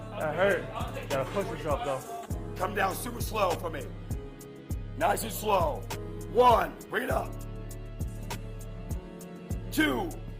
hurt. gotta push yourself, though. Come down super slow for me. Nice and slow. One, bring it up. Two,